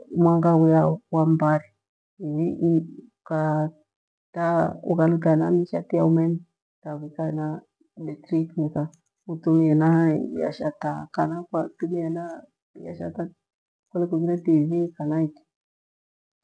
mwanga uya wa mmbali. Ukavika hena nishati ya umeme tavika hena betri kimetha itumie hena iasha taa kana kwa tumia hena iasha hata tivii kana iki